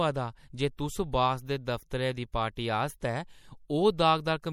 होआ दा जे तुस बास दे दफतरै दी पार्टी आस्तै ओह् दागदार